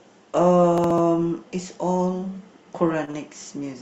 um is all quranic music